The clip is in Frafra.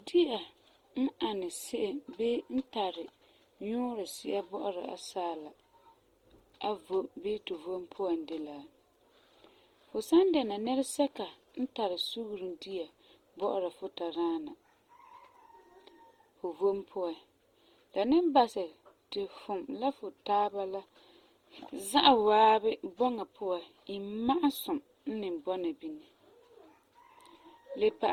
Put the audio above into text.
dia n ani se'em bii n tari nyuurɔ si'a bɔ'ɔra asaala a vom bii tu vom puan de la: Fu san dɛna nɛresɛka n tari sugerum dia bɔ'ɔra fu tadaana fu vom puan, la ni basɛ ti fum la fu taaba la za'a waabi bɔŋa puan imma'asum n ni bɔna bini. Le